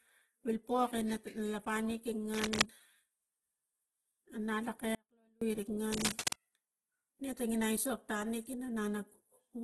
palpok ina lapanek ik ngan a nalokek lui rik ngan ne tangina aisok tangik kina nana